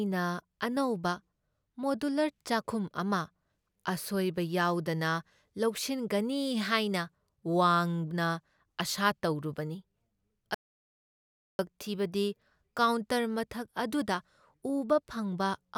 ꯑꯩꯅ ꯑꯅꯧꯕ ꯃꯣꯗ꯭ꯌꯨꯂꯔ ꯆꯥꯈꯨꯝ ꯑꯗꯨ ꯑꯁꯣꯢꯕ ꯌꯥꯎꯗꯅ ꯂꯣꯏꯁꯤꯟꯒꯅꯤ ꯍꯥꯏꯅ ꯋꯥꯡꯅ ꯑꯥꯁꯥ ꯇꯧꯔꯨꯕꯅꯤ, ꯊꯤꯕꯗꯤ, ꯀꯥꯎꯟꯇꯔ ꯃꯊꯛ ꯑꯗꯨꯗ ꯎꯕ ꯐꯪꯕ